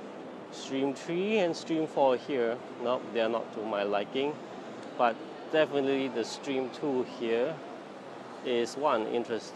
Stream 3 and Stream 4 here, no, they are not to my liking, but definitely the Stream 2 here is one interesting